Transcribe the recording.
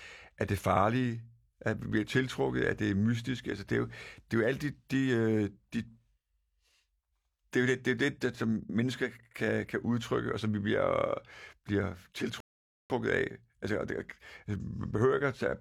af det farlige, at vi bliver tiltrukket af det mystiske. Altså, det er jo, det er jo alt de, de, øh, de det er jo det, det, er det, det, som mennesker kan, kan udtrykke, og som vi bliver, bliver tiltrukket af. Altså, det, det øh, behøver ikke at tage et